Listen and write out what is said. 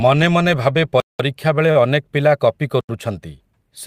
ମନେ ମନେ ଭାବେ ପରୀକ୍ଷାବେଳେ ଅନେକ୍ ପିଲା କପି କରୁଛନ୍ତି,